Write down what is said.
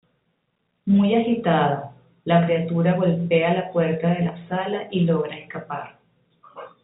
Muy agitada, la criatura golpea la puerta de la sala y logra escapar.